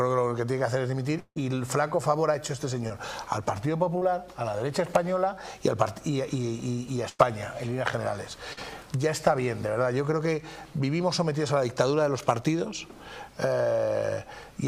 creo que lo que tiene que hacer es dimitir y el flaco favor ha hecho este señor al Partido Popular, a la derecha española y, al y, a España en líneas generales ya está bien, de verdad. Yo creo que vivimos sometidos a la dictadura de los partidos eh, y